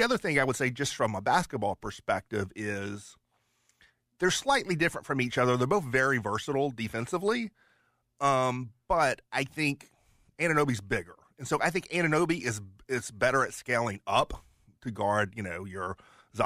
other thing I would say, just from a basketball perspective, is they're slightly different from each other. They're both very versatile defensively, um, but I think Anunoby's bigger, and so I think Anunoby is is better at scaling up to guard, you know, your